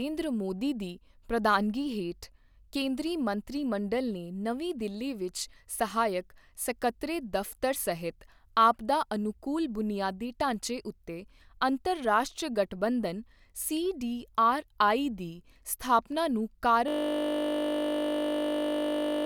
ਨਰਿੰਦਰ ਮੋਦੀ ਦੀ ਪ੍ਰਧਾਨਗੀ ਹੇਠ ਕੇਂਦਰੀ ਮੰਤਰੀ ਮੰਡਲ ਨੇ ਨਵੀਂ ਦਿੱਲੀ ਵਿੱਚ ਸਹਾਇਕ ਸਕੱਤਰੇਤ ਦਫ਼ਤਰ ਸਹਿਤ ਆਪਦਾ ਅਨੁਕੂਲ ਬੁਨਿਆਦੀ ਢਾਂਚੇ ਉੱਤੇ ਅੰਤਰਰਾਸ਼ਟਰੀ ਗਠਬੰਧਨ ਸੀਡੀਆਰਆਈ ਦੀ ਸਥਾਪਨਾ ਨੂੰ ਕਾਰਜ